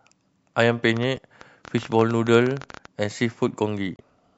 Ayam Penyet fish ball noodle and Seafood Congee